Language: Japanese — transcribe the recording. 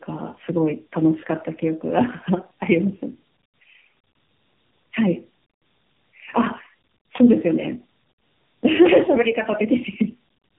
か、すごい楽しかった記憶が あります。はい。あ、そうですよね。喋り方的に